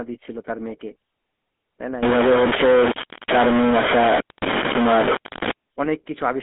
দিচ্ছিল তার মেয়েকে তাই না এইভাবে হচ্ছে তার মেয়ে একটা তোমার অনেক কিছু